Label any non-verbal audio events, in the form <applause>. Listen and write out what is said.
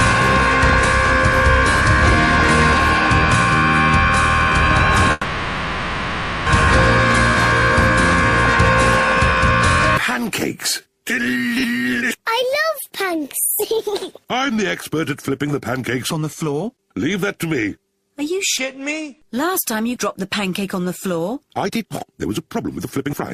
I love punks. <laughs> I'm the expert at flipping the pancakes on the floor. Leave that to me. Are you shitting me? Last time you dropped the pancake on the floor. I did. <laughs> There was a problem with the flipping frying